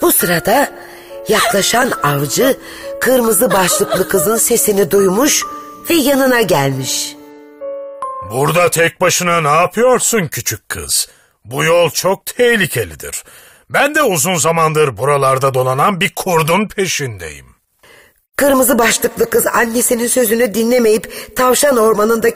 Bu sırada yaklaşan avcı kırmızı başlıklı kızın sesini duymuş ve yanına gelmiş. Burada tek başına ne yapıyorsun küçük kız? Bu yol çok tehlikelidir. Ben de uzun zamandır buralarda dolanan bir kurdun peşindeyim. Kırmızı başlıklı kız annesinin sözünü dinlemeyip tavşan ormanındaki